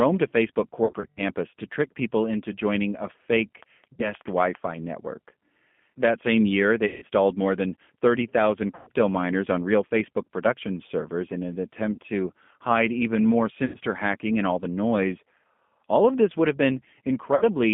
roamed a Facebook corporate campus to trick people into joining a fake guest Wi Fi network. That same year, they installed more than 30,000 crypto miners on real Facebook production servers in an attempt to hide even more sinister hacking and all the noise. All of this would have been incredibly